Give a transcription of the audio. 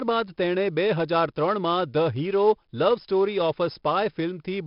ત્યારબાદ તેણે બે હજાર ત્રણમાં the hero love story of a spy ફિલ્મથી